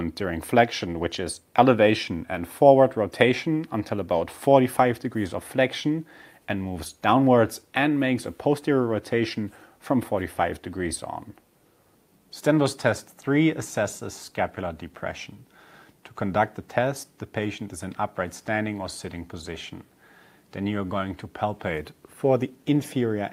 during flexion, which is elevation and forward rotation until about 45 degrees of flexion and moves downwards and makes a posterior rotation from 45 degrees on. Stenvers test 3 assesses scapular depression. To conduct the test, the patient is in upright standing or sitting position. Then you are going to palpate for the inferior